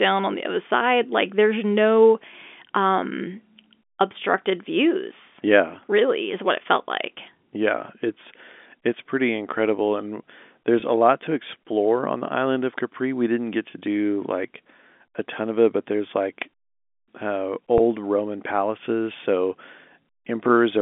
down on the other side. Like there's no um obstructed views. Yeah. Really is what it felt like. Yeah, it's it's pretty incredible and there's a lot to explore on the island of Capri. We didn't get to do like a ton of it, but there's like uh, old Roman palaces, so emperors